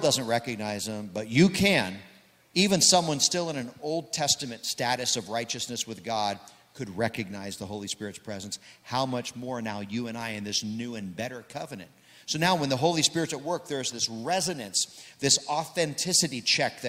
doesn't recognize him, but you can even someone still in an Old Testament status of righteousness with God could recognize the Holy Spirit's presence. How much more now you and I in this new and better covenant? So now, when the Holy Spirit's at work, there's this resonance, this authenticity check